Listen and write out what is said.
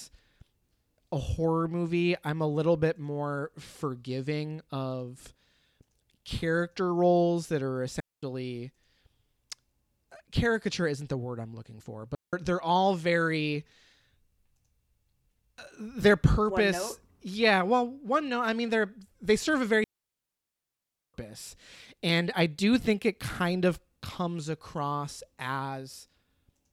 a horror movie I'm a little bit more forgiving of character roles that are essentially caricature isn't the word I'm looking for, but they're they're all very uh, their purpose. Yeah, well, one note. I mean, they're they serve a very purpose, and I do think it kind of comes across as